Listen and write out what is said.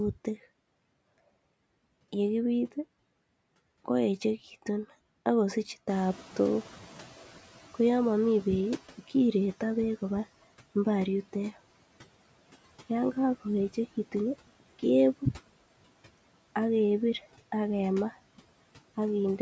kutik, yekibit koechekitun ak kosich taptok, ko yon momii beek kireto beek kobaa imbar yutet, yon kokoechekitun kebut ak kebir ak kemaa ak kinde